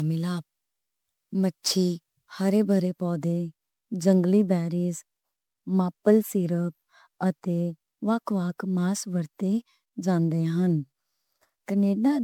ملاپ، مچھلی، ہرے بھرے پودے، جنگلی بیریز، میپل سیرپ اتے وکھ وکھ ماس ورتے جاندے ہن۔ کینیڈا